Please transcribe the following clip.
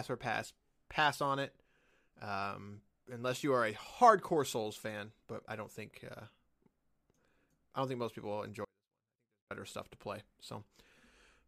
or pass, pass on it. Um, unless you are a hardcore Souls fan, but I don't think uh, I don't think most people enjoy better stuff to play. So